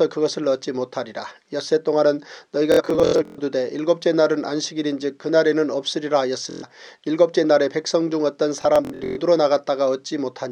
그것을 얻지 못하리라. 엿새 동안은 너희가 그것을 거두되 일곱째 날은 안식일인즉 그날에는 없으리라 하였으나 일곱째 날에 백성 중 어떤 사람들이 거두러 나갔다가 얻지 못하니라.